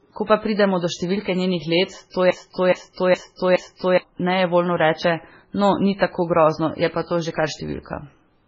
Ko pa pridemo do številke njenih let, to nejevoljno reče: 'No, ni tako grozno, je pa to že kar številka.